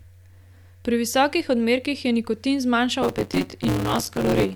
Pri visokih odmerkih je nikotin zmanjšal apetit in vnos kalorij.